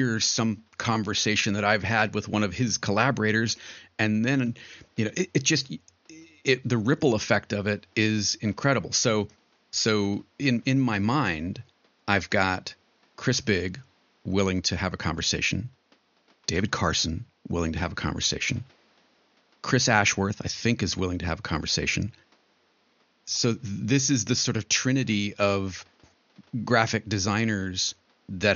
some conversation that I've had with one of his collaborators. And then, you know, it, it just, it, the ripple effect of it is incredible. So, so in, in my mind, I've got Chris Bigg willing to have a conversation, David Carson willing to have a conversation, Chris Ashworth, I think, is willing to have a conversation so this is the sort of trinity of graphic designers that